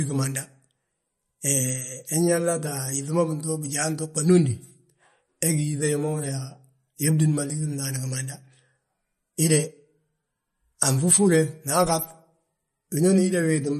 gimanda. Hee inyalnate, yíti ma bijaa ntuugbe núndi, he gí yíŧe hi ma húri yaa yóbdini ma lígiri ndaani gimanda. Hide anfúfure nda agaŧ, winooni hi de wéetim